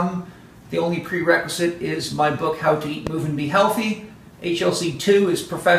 The only prerequisite is my book, How to Eat, Move, and Be Healthy. HLC 2 is professional